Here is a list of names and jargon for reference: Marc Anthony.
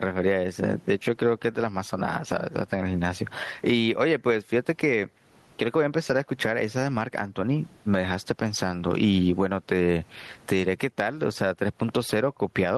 refería a esa. De hecho, creo que es de las más sonadas, ¿sabes? Hasta en el gimnasio. Y oye, pues fíjate que creo que voy a empezar a escuchar esa de Marc Anthony. Me dejaste pensando. Y bueno, te, te diré qué tal. O sea, tres punto cero copiado.